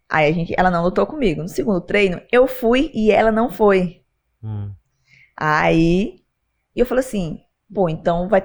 aí a gente, ela não lutou comigo. No segundo treino, eu fui e ela não foi. Hum. Aí eu falei assim: bom, então vai